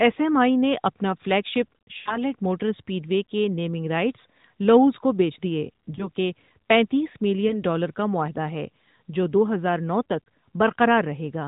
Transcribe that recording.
S M I نے اپنا flagship Charlotte motor speedway کے نیمنگ رائیٹس لوؤز کو بیچ دیے، کہ پینتیس ملین ڈالر کا معاہدہ ہے جو دو ہزار نو تک برقرار رہے گا